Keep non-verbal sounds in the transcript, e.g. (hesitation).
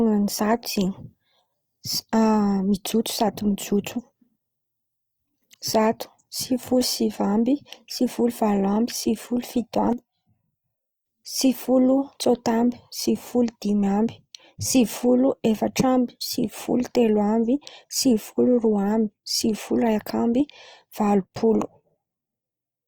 amin̈'ny zato zen̈y (hesitation) sady mijotso mijotso: zato sivy folo sy sivy amby, sivy folo valo amby, sivy folo fito amby, sivy folo tsôta amby sivy folo dimy amby, sivy folo efatra amby, sivy folo telo amby, sivy folo roa amby, sivy folo araiky amby, valo polo.